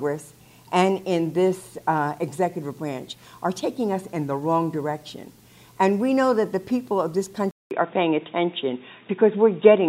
Congress and in this uh, executive branch are taking us in the wrong direction. And we know that the people of this country are paying attention because we're getting